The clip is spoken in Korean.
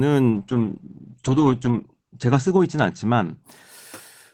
대해서는 좀 저도 좀 제가 쓰고 있지는 않지만